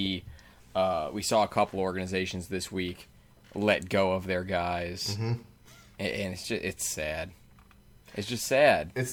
uh, we saw a couple organizations this week let go of their guys, mm-hmm. and it's just it's sad. It's just sad. It's